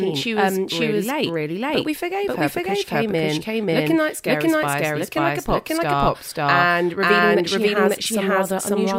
Um, she was really late but we forgave her because she came in looking like Scary Spice, looking like a pop star, and revealing that she has some